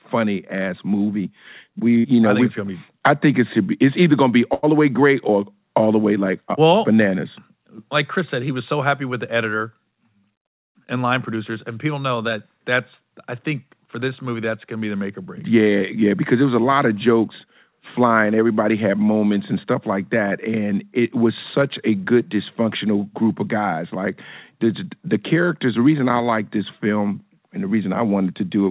funny ass movie. We, you know, I think, we, it's, gonna be, I think it should be. It's either going to be all the way great or all the way like uh, well, bananas. Like Chris said, he was so happy with the editor and line producers, and people know that that's. I think for this movie, that's going to be the make or break. Yeah, yeah, because there was a lot of jokes flying. Everybody had moments and stuff like that. And it was such a good dysfunctional group of guys. Like the the characters. The reason I like this film and the reason I wanted to do